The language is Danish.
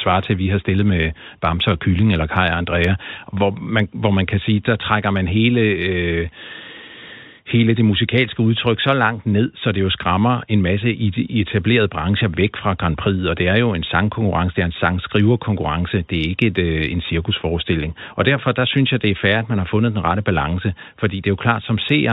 svarer til, at vi har stillet med Bamser og Kylling eller Kaj og Andrea, hvor man, hvor man kan sige, der trækker man hele... Øh, hele det musikalske udtryk så langt ned, så det jo skræmmer en masse i de etablerede brancher væk fra Grand Prix, og det er jo en sangkonkurrence, det er en sangskriverkonkurrence, det er ikke et, øh, en cirkusforestilling. Og derfor, der synes jeg, det er fair, at man har fundet den rette balance, fordi det er jo klart, som seer